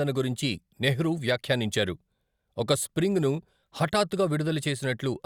గురించి నెహ్రూ వ్యాఖ్యానించారు, 'ఒక స్ప్రింగ్ ను హఠాత్తుగా విడుదల చేసినట్లు